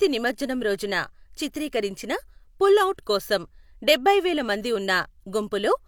నిమజ్జనం రోజున చిత్రీకరించిన పుల్అవుట్ కోసం, డబ్బై వేల మంది ఉన్న గుంపులో